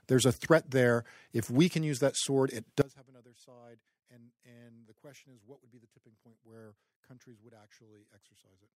there's a threat there. If we can use that sword, it does have another side. And and the question is, what would be the tipping point where countries would actually exercise it?